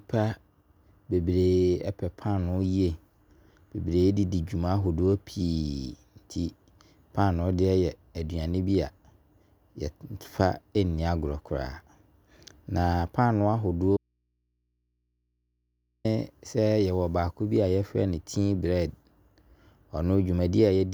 nipa bebree ɛpɛ panoo yie. Bebree ɛde di dwuma ahoroɔ pii. Nti panoo deɛ yɛaduane bi a yɛmfa nni agorɔ koraa. Na panoo ahodoɔ ne sɛ yɛwɔ baako bi a yɛfrɛ no tea bread. Ɔno, dwumadie a yɛde